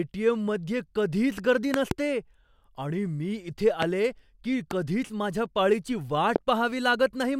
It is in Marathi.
ए.टी.एम.मध्ये कधीच गर्दी नसते आणि मी इथे आले की कधीच माझ्या पाळीची वाट पाहावी लागत नाही